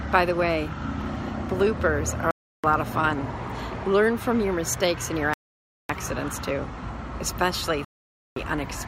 By the way, bloopers are a lot of fun. Learn from your mistakes and your accidents too, especially the unexpected